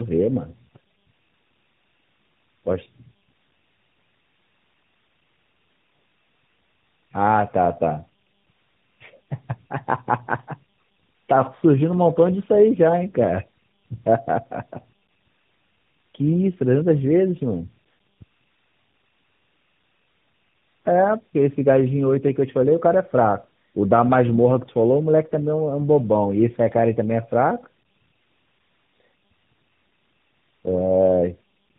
ver, mano. Pode... Ah, tá, tá. Tá surgindo um montão disso aí já, hein, cara. Que isso, Trezentas vezes, mano. É, porque esse gajinho 8 aí que eu te falei, o cara é fraco. O da masmorra que tu falou, o moleque também é um é um bobão. E esse cara aí também é fraco. É.